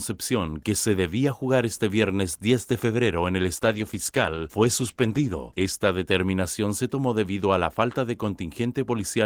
Concepción, que se debía jugar este viernes 10 de febrero en el Estadio Fiscal, fue suspendido. Esta determinación se tomó debido a la falta de contingente policial